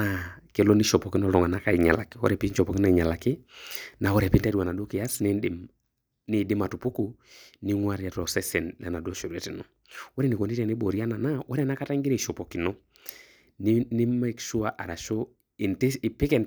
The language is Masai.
naa kelo neishopokino iltung'ana ainyalakino ore pee inchopokino ainyalaki naa ore iasita indim atupuku ningua tiatua osesen le naduo shorwet ino. Ore eneikuni teneiboori ena naa, ore ena kata igira aishopokino ni make sure arashu ipik